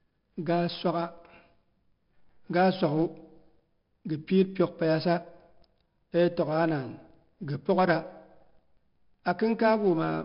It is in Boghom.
gaa swagha, ga swaghwu, gɨ pɨitpyok peiyasa etokgha nan, ghɨ pəghora. A khinkaigu maa